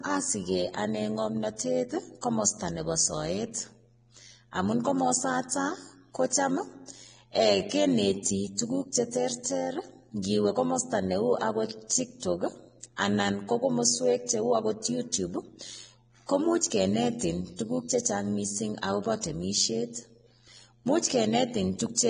osiken ane ng'omnotet komosto nebo soet amun komosoto kocham eee kineti tuguk cheterter indiwe komosto neu tiktok anan ko komoswek cheu ogot youtube komuch kenetin tuguk chechang' missing' agobo temisiet. Imuch kenetin tuguk che